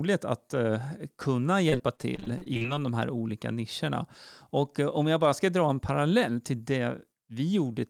roligt att uh, kunna hjälpa till inom de här olika nischerna. Och uh, om jag bara ska dra en parallell till det vi gjorde